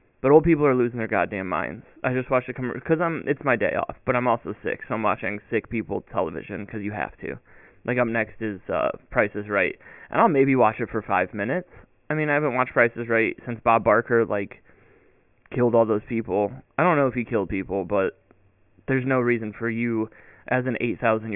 But old people are losing their goddamn minds. I just watched a commercial because I'm. It's my day off, but I'm also sick, so I'm watching sick people television because you have to. Like up next is uh, Price is Right, and I'll maybe watch it for five minutes. I mean, I haven't watched Price is Right since Bob Barker like killed all those people. I don't know if he killed people, but there's no reason for you as an eight thousand